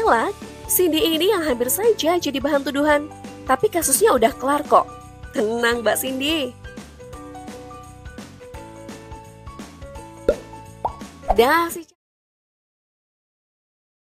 mengelak, Cindy ini yang hampir saja jadi bahan tuduhan. Tapi kasusnya udah kelar kok. Tenang Mbak Cindy. Dah si cantik Natasha Wilona juga dibuat